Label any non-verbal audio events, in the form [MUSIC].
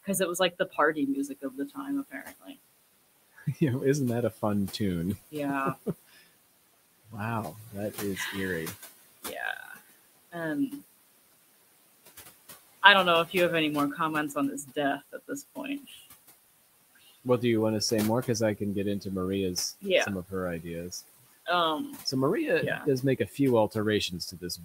because it was like the party music of the time, apparently. you know, isn't that a fun tune? [LAUGHS] Yeah. wow, that is eerie. Yeah. And I don't know if you have any more comments on his death at this point. [LAUGHS] well, do you want to say more? Because I can get into Maria's yeah. some of her ideas. Um, so Maria yeah. does make a few alterations to this version